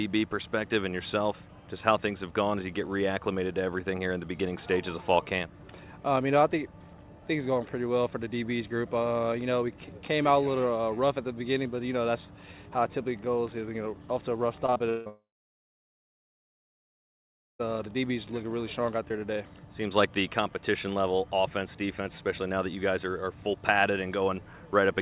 DB perspective and yourself, just how things have gone as you get reacclimated to everything here in the beginning stages of fall camp. Um, you know, I think things going pretty well for the DBs group. Uh, you know, we came out a little uh, rough at the beginning, but you know that's how it typically goes. You know, off to a rough start, but um, uh, the DBs looking really strong out there today. Seems like the competition level, offense, defense, especially now that you guys are, are full padded and going right up